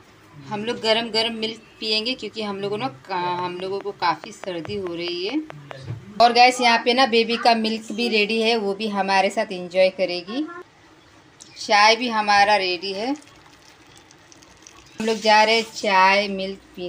हम लोग गरम गरम मिल्क पियेंगे क्योंकि हम लोगों ना हम लोगों को काफ़ी सर्दी हो रही है और गैस यहाँ पे ना बेबी का मिल्क भी रेडी है वो भी हमारे साथ एंजॉय करेगी चाय भी हमारा रेडी है हम लोग जा रहे हैं चाय मिल्क